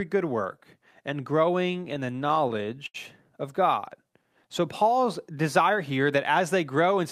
good work, and growing in the knowledge of God. So, Paul's desire here that as they grow in